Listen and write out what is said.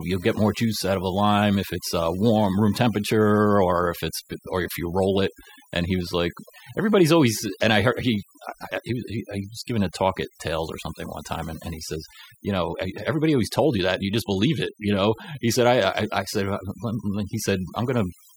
you'll get more juice out of a lime if it's uh, warm room temperature or if it's or if you roll it? And he was like, everybody's always. And I heard he I, he, was, he, he, was giving a talk at Tales or something one time, and, and he says, you know, everybody always told you that, and you just believed it. You know, he said, I I, I said, uh, he said, I'm gonna